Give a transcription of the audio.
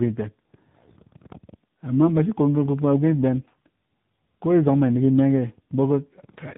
iben, amma basi korbum ubinkpi bo ka gu ben ko vanghum naki megee ubo kpe